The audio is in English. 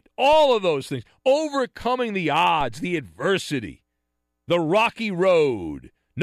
All of those things. Overcoming the odds, the adversity, the rocky road.